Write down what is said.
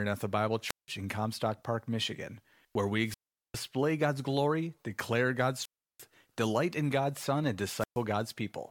Maranatha Bible Church in Comstock Park, Michigan where we display God's glory, declare God's delight in God's Son, and disciple God's people.